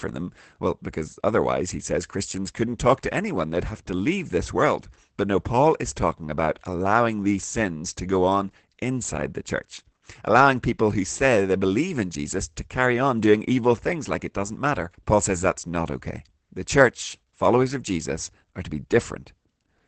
from them. Well, because otherwise, he says, Christians couldn't talk to anyone. They'd have to leave this world. But no, Paul is talking about allowing these sins to go on inside the church, allowing people who say they believe in Jesus to carry on doing evil things like it doesn't matter. Paul says that's not okay. The church, followers of Jesus, are to be different